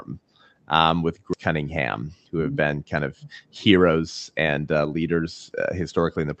um, with Greg Cunningham who have mm-hmm. been kind of heroes and uh, leaders uh, historically in the